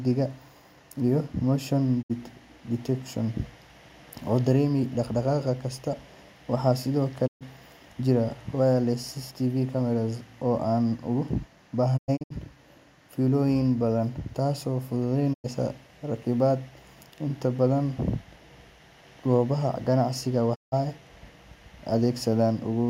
iyo motion detection oo dareema dhaqdhaqaaq kasta. Waxaa sidoo kale jira wireless CCTV cameras oo aan u baahnayn fiilooyin badan, taasoo fududeynaysa rakibidda. Inta badan goobaha ganacsiga waxay adeegsadaan ugu